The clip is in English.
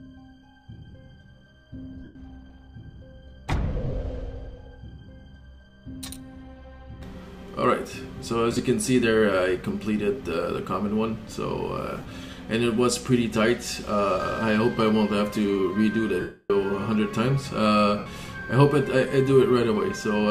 Alright, so as you can see there, I completed uh, the common one. So, uh, and it was pretty tight. Uh, I hope I won't have to redo that a hundred times I hope it, I, I, do it right away. So